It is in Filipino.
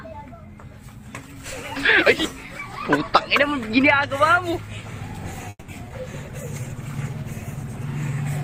Ay! Putang ina mo! Ginagawa mo!